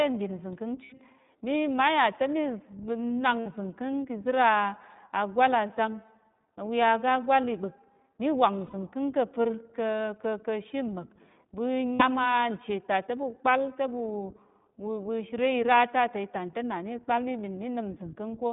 nɓid nzənking chit mi maya te ɓunang kəzir a agwal azang uya ga gwal iɓək miwang nzənking ka̱pir ka̱ kshi mmàk ɓunyam a nche tate ɓu kpal teɓu re ra te titan ta̱nata mikpal minim nzənking ko